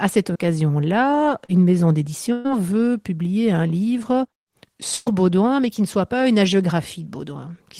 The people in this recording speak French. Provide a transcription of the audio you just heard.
à cette occasion-là, une maison d'édition veut publier un livre sur Baudouin, mais qui ne soit pas une hagiographie de Baudouin, qui